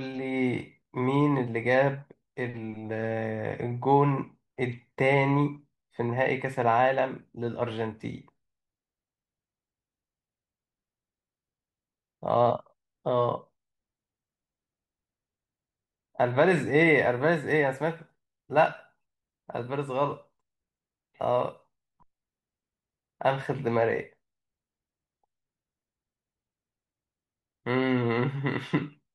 لي مين اللي جاب ال- الجون التاني في نهائي كأس العالم للأرجنتين اه اه الفاريز ايه الفاريز ايه انا سمعت لا الفاريز غلط اه انخيل دي ماريا مم.